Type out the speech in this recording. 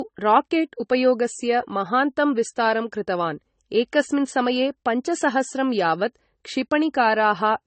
rocket उपयोगस्य महान्तं विस्तारं कृतवान्, एकस्मिन् समये पञ्चसहस्रं यावत् क्षिपणिकाराः